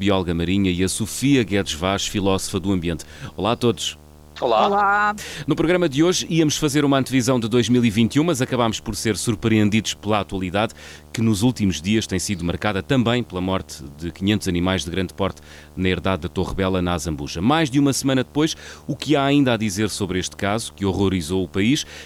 bióloga marinha, e a Sofia Guedes Vaz, filósofa do ambiente. Olá a todos. Olá. Olá. No programa de hoje íamos fazer uma antevisão de 2021, mas acabámos por ser surpreendidos pela atualidade, que nos últimos dias tem sido marcada também pela morte de 500 animais de grande porte na herdade da Torre Bela, na Azambuja. Mais de uma semana depois, o que há ainda a dizer sobre este caso, que horrorizou o país